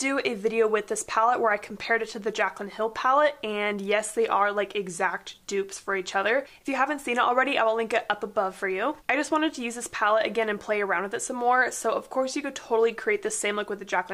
do a video with this palette where I compared it to the Jaclyn Hill palette and yes they are like exact dupes for each other. If you haven't seen it already I will link it up above for you. I just wanted to use this palette again and play around with it some more so of course you could totally create the same look with the Jaclyn